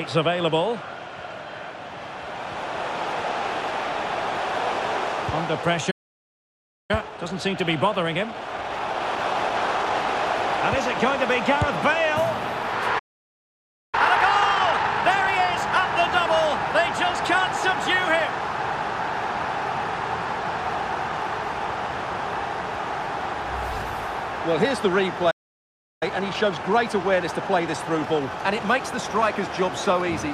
available. Under pressure, doesn't seem to be bothering him. And is it going to be Gareth Bale? And a goal! There he is at the double. They just can't subdue him. Well, here's the replay, and he shows great awareness to play this through ball. And it makes the striker's job so easy.